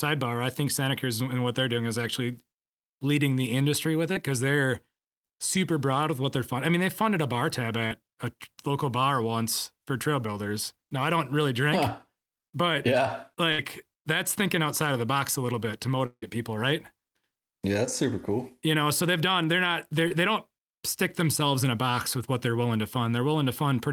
sidebar. I think Santa Cruz and what they're doing is actually leading the industry with it because they're super broad with what they're funding. I mean, they funded a bar tab at a local bar once for trail builders. Now I don't really drink, huh. but yeah, like that's thinking outside of the box a little bit to motivate people, right? Yeah, that's super cool. You know, so they've done. They're not. They they don't stick themselves in a box with what they're willing to fund. They're willing to fund pretty